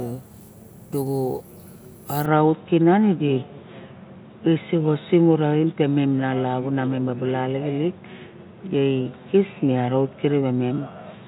raut kinan de mi kis di araut kirip i mem.